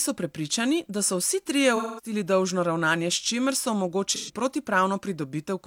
so prepričani, da so vsi trije dolžno ravnanje s čimer so omogočili protipravno pridobitev